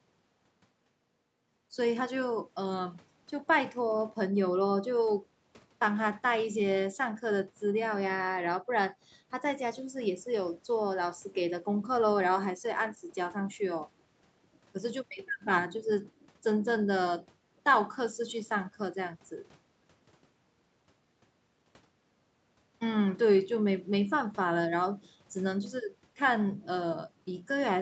所以他就呃就拜托朋友咯，就帮他带一些上课的资料呀，然后不然他在家就是也是有做老师给的功课咯，然后还是按时交上去哦，可是就没办法，就是真正的到课室去上课这样子。嗯，对，就没没办法了，然后只能就是看呃一个月还